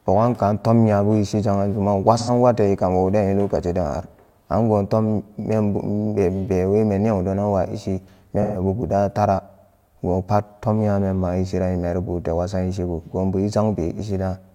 pogan ka tom nyabu ishi jaganjuma wusan wute e kamwoden e lokacida angotom n-n-membu beweme nogdonan wa ishi memmebu gudatara gopat tom nya memba ishiran e meribunte wasan ishibu gobu e jangbe ishidu